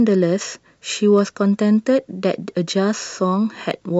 nonetheless she was contented that A jazz song had